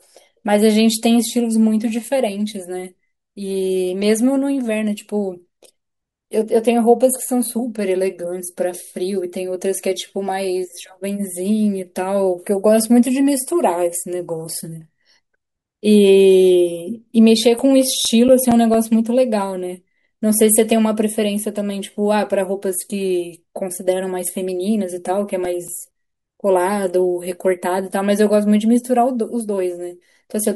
mas a gente tem estilos muito diferentes, né? E mesmo no inverno, tipo, eu, eu tenho roupas que são super elegantes pra frio e tem outras que é tipo mais jovenzinho e tal, que eu gosto muito de misturar esse negócio, né? E, e mexer com o estilo, assim, é um negócio muito legal, né? Não sei se você tem uma preferência também, tipo, ah, para roupas que consideram mais femininas e tal, que é mais colado, recortado e tal, mas eu gosto muito de misturar o do- os dois, né? Então, assim, eu